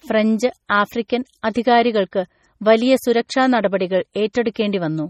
French, African അധികാരികൾക്ക് വലിയ സുരക്ഷാ നടപടികൾ ഏറ്റെടുക്കേണ്ടി വന്നു.